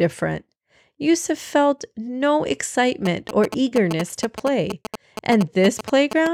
different. Yusuf felt no excitement or eagerness to play. And this playground,